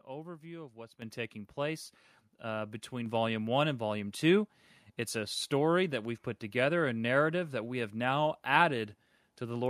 overview of what's been taking place uh, between Volume 1 and Volume 2. It's a story that we've put together, a narrative that we have now added to the Lore